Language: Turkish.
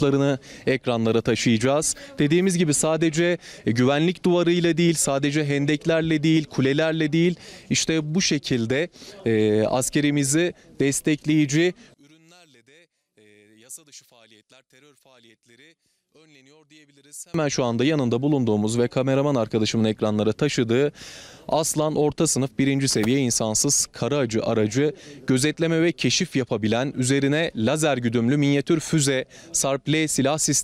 araçlarını ekranlara taşıyacağız. Dediğimiz gibi sadece e, güvenlik duvarıyla değil, sadece hendeklerle değil, kulelerle değil, işte bu şekilde e, askerimizi destekleyici ürünlerle de e, yasa dışı faaliyetler, terör faaliyetleri önleniyor diyebiliriz. Hemen şu anda yanında bulunduğumuz ve kameraman arkadaşımın ekranlara taşıdığı Aslan orta sınıf birinci seviye insansız karacı aracı gözetleme ve keşif yapabilen üzerine lazer güdümlü minyatür füze, Sarp L silah